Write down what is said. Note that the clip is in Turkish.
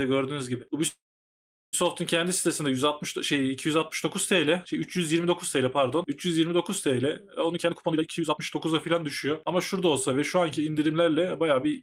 gördüğünüz gibi. Ubisoft'un kendi sitesinde 160 şey 269 TL, şey 329 TL pardon. 329 TL. E, onun kendi kuponuyla 269'a falan düşüyor. Ama şurada olsa ve şu anki indirimlerle baya bir